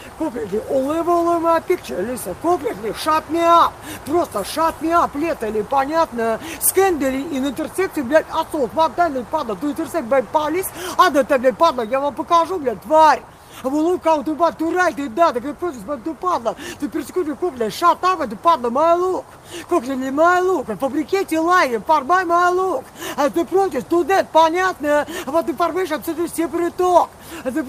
Concretely, Oliver on my picture, listen. Concretely, shut me up. Просто shut me up, летали, понятно. Скендери и интерсекте, блядь, асфальт. Вот, данный падла, to intersect by police. А да ты, блядь, падла, я вам покажу, блядь, тварь. А волу кав дуба турай ти да, так пусть бан ту падла. ты перскуди купля ша там ту падла лук, Купля не лук, а фабрикете лайе, парбай лук, А ты против студент, понятно. А вот ты парбиш абсолютно все приток. А ты